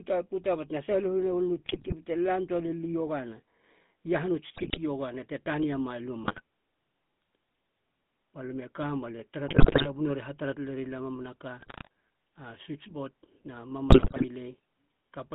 puta puta ba tena saluhena tsiktsiki bate lan töa leli iogana iahanu tsitsiki iogana te taniama luma. Balam e kam balia tara tara talag ba nori e ha tara tareri lia a mamanaka, a suits bot na mamanaka i lae. Kapana